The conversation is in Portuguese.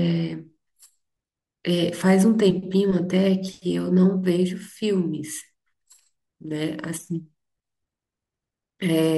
é, é, faz um tempinho até que eu não vejo filmes, né? Assim,